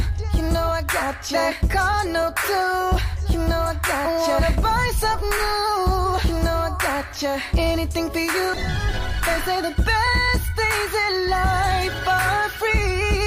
That car no too, you know I got you. Wanna buy something new, you know I got you. Anything for you, They say the best.